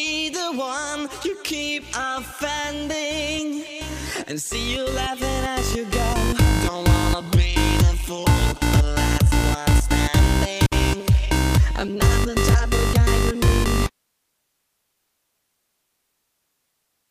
be the one you keep offending and see you laughing as you go. Don't wanna be the fool. I'm not the type of guy you need.